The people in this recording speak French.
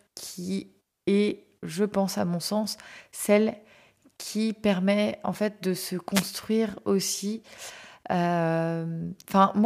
qui est, je pense à mon sens, celle qui permet en fait de se construire aussi. Euh, enfin, moi